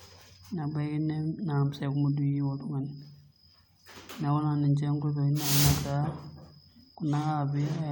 nebaki na mpisai kumok duo iyieu oltungani, neaku nona nkoitoi kua